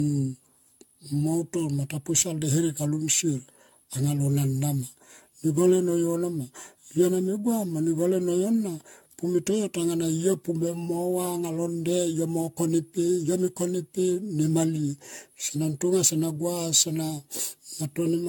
mo utor mo ta posal nde herek alum sier anga lo nana ma ne gole ano yo nama yo me gua mo ne gole noyo na me toyo tonga yo pumo ne va aunga londe yomo ne kone epe. Yo me kone pe va ne malie sana tonga sana gu sana to nema